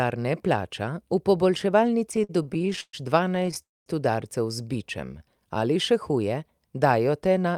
ne plača, v poboljševalnici dobiš dvanajst udarcev z bičem, ali še huje, dajo te na